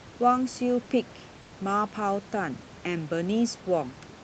Wang Sui Pick Mah Bow Tan and Bernice Wong